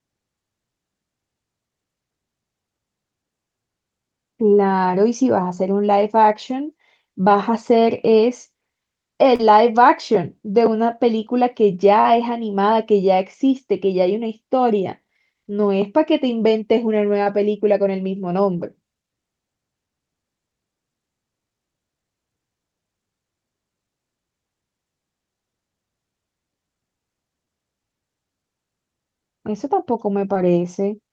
Claro, y si vas a hacer un live action, vas a hacer es el live action de una película que ya es animada, que ya existe, que ya hay una historia. No es para que te inventes una nueva película con el mismo nombre. Eso tampoco me parece.